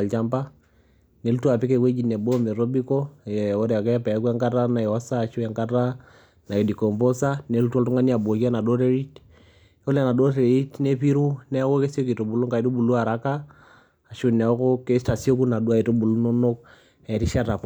tolchamba neltu apik ewuei nebo metobiko ee ore ake peeku enkata naiosa ashu enkata naidecomposa neltu oltung'ani abukoki enaduo terit, iyiolo enaduo terit nepiru, neeku kesioki aitubulu nkaitubulu haraka ashu neeku kitasieku inaduo aitubulu inonok erishata